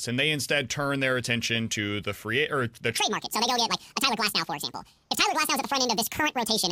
and they instead turn their attention to the free or the trade market. So they go get like a Tyler Glasnow, for example. If Tyler Glasnow is at the front end of this current rotation